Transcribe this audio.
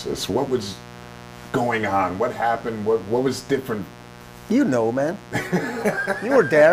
What was going on? What happened? What, what was different? You know, man. you were